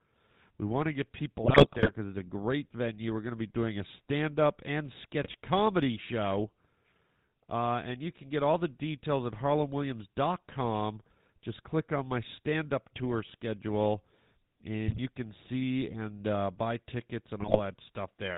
We want to get people out there because it's a great venue. We're going to be doing a stand up and sketch comedy show. Uh, and you can get all the details at harlandwilliams.com. Just click on my stand up tour schedule and you can see and uh, buy tickets and all that stuff there.